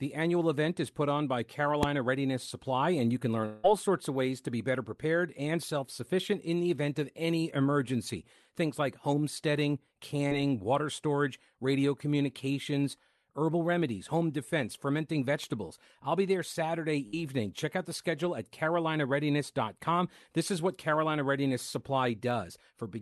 The annual event is put on by Carolina Readiness Supply, and you can learn all sorts of ways to be better prepared and self sufficient in the event of any emergency. Things like homesteading, canning, water storage, radio communications, herbal remedies, home defense, fermenting vegetables. I'll be there Saturday evening. Check out the schedule at carolinareadiness.com. This is what Carolina Readiness Supply does. For